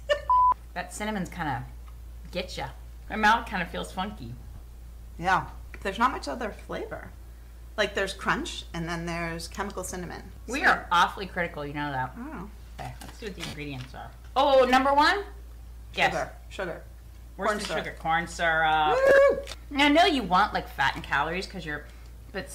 that cinnamon's kind of getcha. My mouth kind of feels funky. Yeah. There's not much other flavor. Like there's crunch and then there's chemical cinnamon. We are awfully critical, you know that. Oh. Okay, let's see what the ingredients are. Oh, number one? Sugar. Yes. Sugar. Corn syrup. sugar. Corn syrup. Woo! Now, I know you want like fat and calories because you're, but